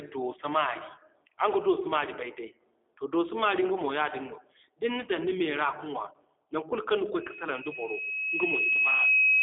Dooso-maari. Araŋ ga Dooso-maari bay day. To Dooso-maari nga mo yaadin no din na dan ni me ra ka ŋwa, non kulu kaŋ ni kwaay ka salaŋ da boro nga mo i ga maa